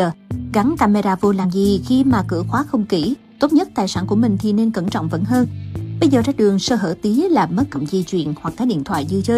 giờ. Gắn camera vô làm gì khi mà cửa khóa không kỹ, tốt nhất tài sản của mình thì nên cẩn trọng vẫn hơn. Bây giờ ra đường sơ hở tí là mất cổng di chuyển hoặc cái điện thoại dư chơi,